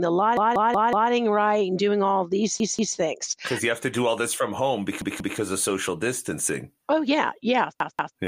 the lighting right and doing all these things. Because you have to do all this from home because of social distancing. Oh yeah, yeah,